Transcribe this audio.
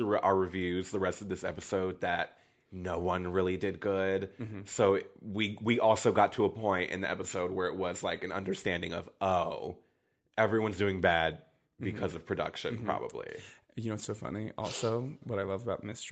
through our reviews the rest of this episode that no one really did good. Mm-hmm. So we we also got to a point in the episode where it was like an understanding of oh, everyone's doing bad mm-hmm. because mm-hmm. of production mm-hmm. probably. You know it's so funny? Also, what I love about